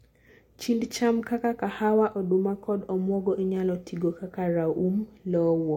Chind cham kaka kahawa, oduma kod omuogo inyalo tigo kaka raum lowo.